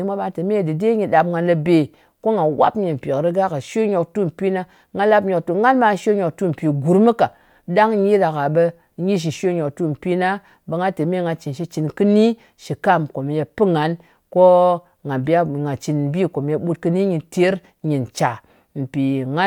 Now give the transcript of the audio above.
mwa, ɓa te me dɨde nyɨ ɗàp ngan lēbe, ko nga wap nyɨ. Mpì kɨ rɨga kɨ shwe nyòktu mpi na. Nga lap nyòktù ngan ɓa shwe nyòktu mpì gurm mɨ ka. Ɗang nyi jɨ shwe nyòtu mpi na, ɓa nga tè me nga cɨn shitcɨn kɨni shɨ kam komeye pɨn ngan ko nga biya bu, nga cɨn bi komeye ɓut kɨni nyi ter ncya. Mpì ngan